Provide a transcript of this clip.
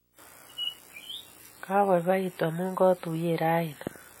Kapoipoitu amun katuyenen raini